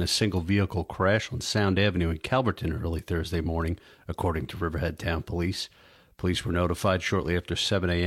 a single vehicle crash on Sound Avenue in Calverton early Thursday morning, according to Riverhead Town Police. Police were notified shortly after 7 a.m.